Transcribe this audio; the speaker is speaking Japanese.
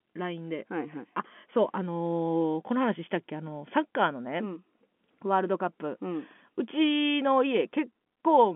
LINE で、はいはい、あそうあのー、この話したっけあのサッカーのね、うん、ワールドカップ、うん、うちの家結構